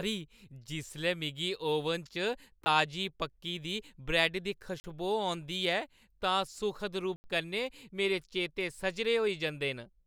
जिसलै मिगी ओवन च ताजी पक्की दी ब्रैड्डा दी खशबो औंदी ऐ तां सुखद रूप कन्नै मेरे चेते सजरे होई जंदे न।